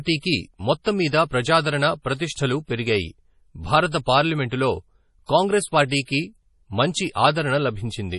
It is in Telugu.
పార్టీకి మొత్తం మీద ప్రజాదరణ, ప్రతిష్ఠలు పెరిగాయి. భారత పార్లమెంటులో కాంగ్రెస్ పార్టీకి మంచి ఆదరణ లభించింది.